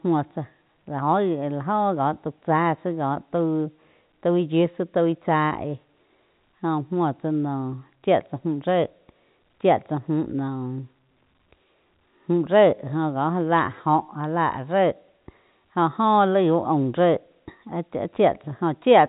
múo tsá óh gi la oh có tau cháh zí cóh toi yiu zí có toi chá éh jó múo tsá noh chía tsá múh ré chía tsá múh noh múh ré cóh já lá óh já lá ha ré jo oh laig úh aum ré áh chía tsá jo chiá